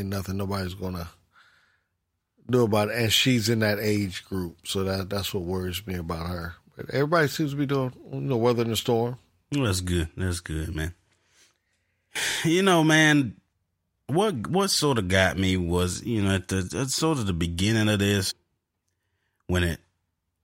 ain't nothing nobody's gonna do about it. And she's in that age group, so that that's what worries me about her. But everybody seems to be doing, you know, in the storm. Well, that's good. That's good, man. You know, man, what what sort of got me was you know at the at sort of the beginning of this when it